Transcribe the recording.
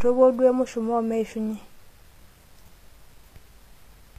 Etopuaa duo emushumaa omeishunye.